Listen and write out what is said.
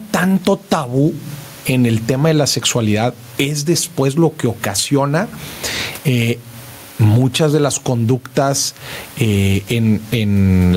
tanto tabú en el tema de la sexualidad es después lo que ocasiona eh, muchas de las conductas eh, en,